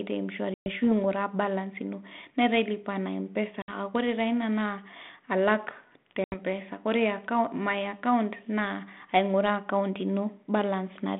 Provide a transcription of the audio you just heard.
te mshwari ashuu aing'iraa balance ino, neatae lipa na mpesa aakore taa ina naa alak te mpesa ,kore [cs[ my accont naa aing'uraa akaunt ino balance